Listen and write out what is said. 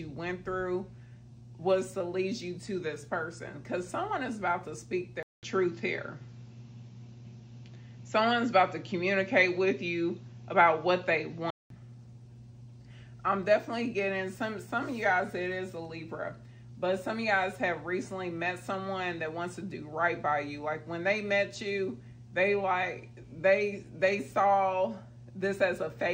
you went through was to lead you to this person because someone is about to speak their truth here. Someone's about to communicate with you about what they want. I'm definitely getting some some of you guys it is a Libra, but some of you guys have recently met someone that wants to do right by you. Like when they met you, they like they they saw this as a